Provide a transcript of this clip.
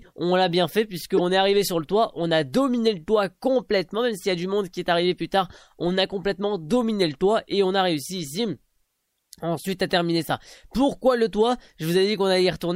on l'a bien fait puisqu'on est arrivé sur le toit, on a dominé le toit complètement, même s'il y a du monde qui est arrivé plus tard, on a complètement dominé le toit et on a réussi ici Ensuite, à terminer ça. Pourquoi le toit Je vous ai dit qu'on allait y retourner.